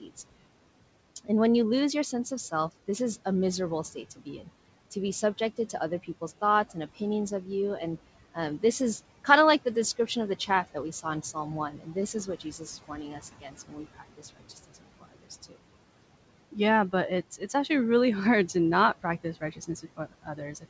deeds. And when you lose your sense of self, this is a miserable state to be in, to be subjected to other people's thoughts and opinions of you. And um, this is kind of like the description of the chaff that we saw in Psalm 1. And this is what Jesus is warning us against when we practice righteousness before others, too. Yeah, but it's it's actually really hard to not practice righteousness before others. I